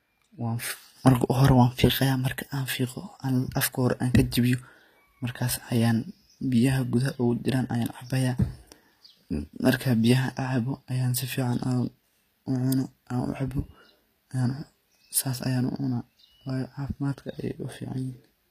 Marka hore wan fiqaya, marka an fiqo oo afka hore an kajabiyo markas ayaan biyaha gudaha oga jiraan ayan cabaya marka biyaha gudaha kujiran an cabo ayan sifican u cuno an u cabo sas ayan u cuna wayo cafimadka ayey u fican yihin.